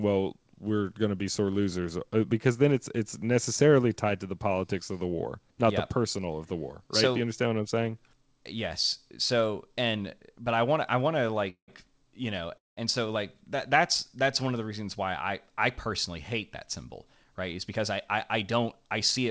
well, we're going to be sore losers uh, because then it's it's necessarily tied to the politics of the war, not yep. the personal of the war, right? So, you understand what I'm saying? Yes. So and but I want to I want to like you know and so like that that's that's one of the reasons why I I personally hate that symbol right? Is because I, I, I don't I see